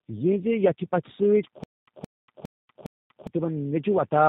یِہنٛزِ یژھِ پژھِ سۭتۍخۄش تِمن نیٚچُو عطا